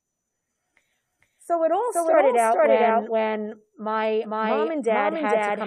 So it all started out when my mom and dad